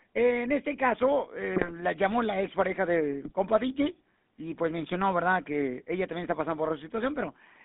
eh, en este caso, eh, la llamó la ex pareja de compa DJ y pues mencionó, ¿verdad?, que ella también está pasando por la situación, pero